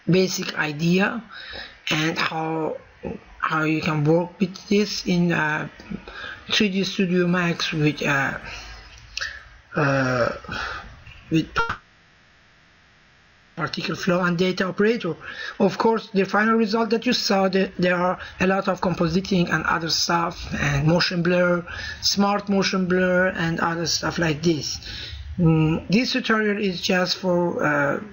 basic idea and how how you can work with this in uh, 3D Studio Max with uh, uh, with particle flow and data operator. Of course, the final result that you saw, the, there are a lot of compositing and other stuff and motion blur, smart motion blur and other stuff like this. Mm, this tutorial is just for uh,